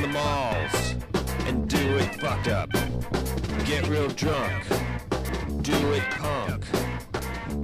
the malls and do it fucked up. Get real drunk, do it punk.